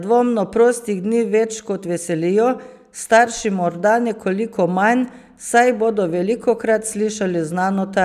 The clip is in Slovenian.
nedvomno prostih dni več kot veselijo, starši morda nekoliko manj, saj bodo velikokrat slišali znano